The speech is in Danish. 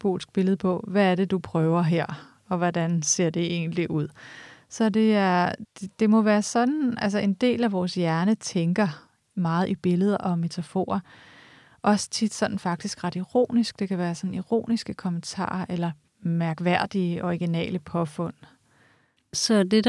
billede på, hvad er det, du prøver her, og hvordan ser det egentlig ud. Så det, er, det, det må være sådan, altså en del af vores hjerne tænker meget i billeder og metaforer. Også tit sådan faktisk ret ironisk. Det kan være sådan ironiske kommentarer eller mærkværdige originale påfund. Så det, der